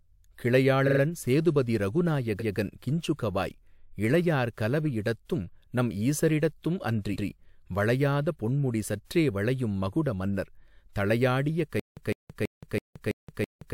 கிளையாளன் சேது பதிரகு நாயகன் கிஞ்சுகவாய் இளையார் கலவி யிடத்தும்நம் ஈச ரிடத்தும்அன்றி வளையாத பொன்முடி சற்றே வளையும் மகுடமன்னர் தளையா டியகையில்